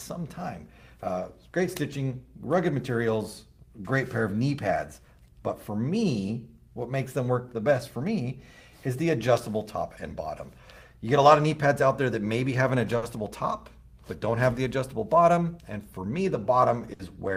some time. Uh, great stitching, rugged materials, great pair of knee pads. But for me, what makes them work the best for me is the adjustable top and bottom. You get a lot of knee pads out there that maybe have an adjustable top, but don't have the adjustable bottom. And for me, the bottom is where